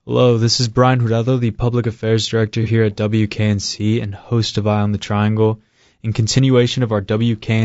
Hello, this is Brian Jurado, the Public Affairs Director here at WKNC and host of Eye on the Triangle. In continuation of our WKNC